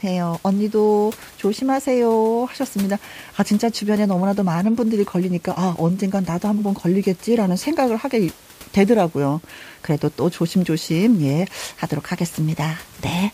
해요. 언니도 조심하세요. 하셨습니다. 아, 진짜 주변에 너무나도 많은 분들이 걸리니까, 아, 언젠간 나도 한번 걸리겠지라는 생각을 하게 되더라고요. 그래도 또 조심조심, 예, 하도록 하겠습니다. 네.